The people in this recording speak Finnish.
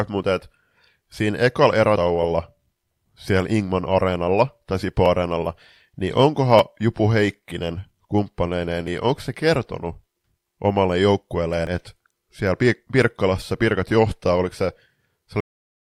muuten, että siinä ekalla erätauolla siellä Ingman areenalla, tai Sipo areenalla, niin onkohan Jupu Heikkinen kumppaneineen, niin onko se kertonut omalle joukkueelleen, että siellä Pirkkalassa Pirkat johtaa, oliko se, se